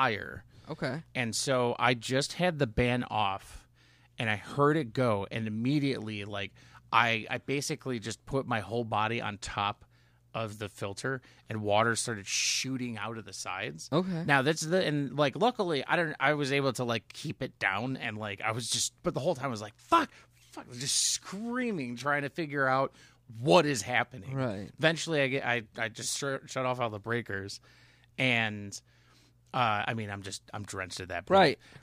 higher. Okay. And so I just had the band off and I heard it go and immediately like I, I basically just put my whole body on top of the filter and water started shooting out of the sides. Okay. Now that's the and like luckily I don't I was able to like keep it down and like I was just but the whole time I was like fuck fuck just screaming trying to figure out what is happening. Right. Eventually I get I I just sh- shut off all the breakers and uh, I mean, I'm just I'm drenched at that point. Right,